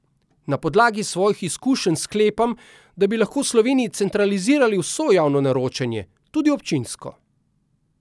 Na podlagi svojih izkušenj sklepam, da bi lahko v Sloveniji centralizirali vso javno naročanje, tudi občinsko.